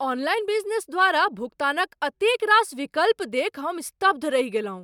Online business द्वारा भुगतानक एतेक रास विकल्प देखि हम स्तब्ध रहि गेलहुँ।